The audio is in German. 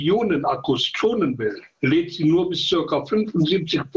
Lithium-Ionen-Akkus schonen will, lädt sie nur bis circa fünfundsiebzig